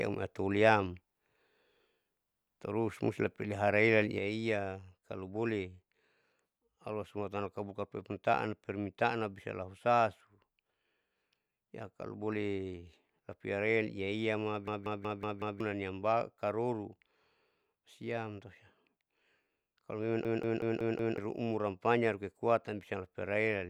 amhuliam, tarus musti lapeliharaem selali iaia kaloboleh allah subahana watalla kabulkan permintaan permintaan nam bisa lahusa iya kaloboleh tapi arean iaiama bisa turunan yang bakaroro siam, kalo memang umuram panjang nilekuatan bisala raelai